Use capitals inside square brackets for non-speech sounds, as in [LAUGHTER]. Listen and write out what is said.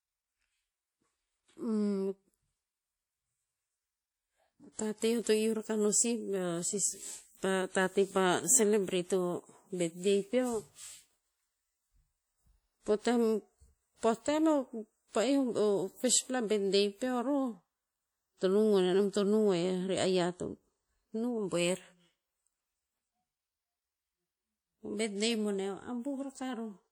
a tate eo to iu raka no si beo si [UNINTELLIGIBLE] tate pa celebrate o birthday peo, po tem- poh tem [UNINTELLIGIBLE] first pla birthday peo roh, to nung o yiah nom to nung o yiah re ayiah to nung o buer. Birthday boneh o abuh raka roh.